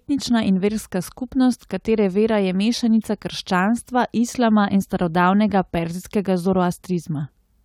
etnična in verska skupnost, katere vera je mešanica krščanstva, islama in starodavnega perzijskega zoroastrizma.